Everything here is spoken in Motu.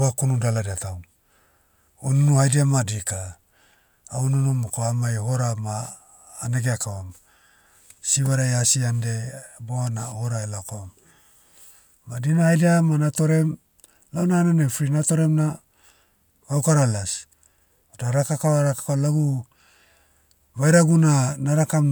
Boakunu daladia atahum. Ununu haidiama dika. Ah ununum moko amai hora ma, anegea kavam. Sivarai asi andiai, bona hora elao kavam. Ma dina haidia ma natorem, launa hananai free natorem na, gaukara las. Da rakakava rakaka lagu, vairagu na narakam